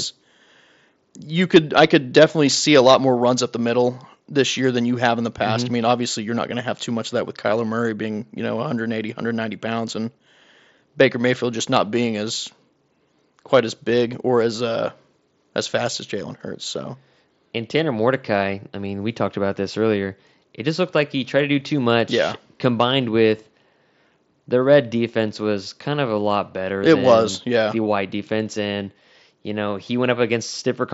You could, I could definitely see a lot more runs up the middle this year than you have in the past. Mm-hmm. I mean, obviously, you're not going to have too much of that with Kyler Murray being, you know, 180, 190 pounds and Baker Mayfield just not being as quite as big or as uh, as fast as Jalen Hurts. So, and Tanner Mordecai, I mean, we talked about this earlier. It just looked like he tried to do too much. Yeah. Combined with the red defense was kind of a lot better. It was, yeah. The white defense, and you know he went up against stiffer